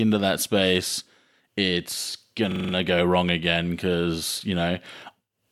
into that space, it's gonna go wrong again because you know